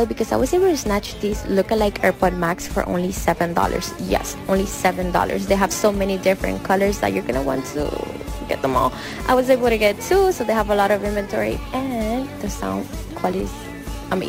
because I was able to snatch these lookalike AirPod Max for only $7. Yes, only $7. They have so many different colors that you're going to want to get them all. I was able to get two, so they have a lot of inventory and the sound quality is